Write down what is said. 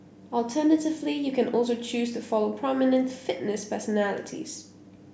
alternatively you can also choose to follow prominent fitness personalities